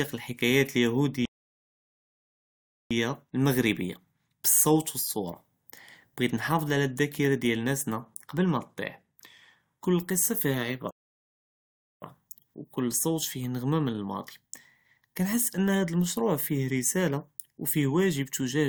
אלחקאיאת אלמע׳רבּיה בצות ובצורה, בג׳ית נחאפד עלא אלדאכרה דיאל נאסנא קבל מא תדיאע, כל קצָה פיהא עִבְּרה וכל צות פיה נַעְמה מן אלמאצ׳י, כנחס אנהאדא למשרוע פיה רסאלה ופיה ואג׳ב אתג׳אה